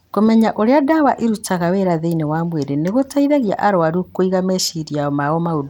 Kũmenya ũrĩa ndawa ĩrutaga wĩra thĩinĩ wa mwĩrĩ nĩ gũteithagia arũaru kũiga meciria mao